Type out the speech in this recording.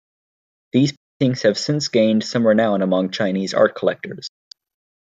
These paintings have since gained some renown among Chinese art collectors.